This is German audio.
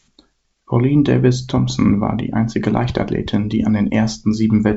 Pauline Davis-Thompson war die einzige Leichtathletin, die an den ersten sieben